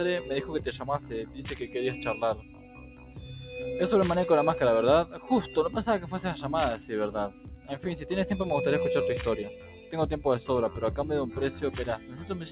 Me dijo que te llamase. Dice que querías charlar. Es sobre el manejo con la máscara, ¿verdad? Justo, no pensaba que fuese la llamada sí, ¿verdad? En fin, si tienes tiempo me gustaría escuchar tu historia. Tengo tiempo de sobra, pero a cambio de un precio verás. Necesito un billete